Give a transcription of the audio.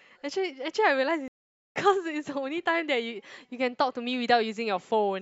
actually actually I realise is because it's the only time that you you can talk to me without using your phone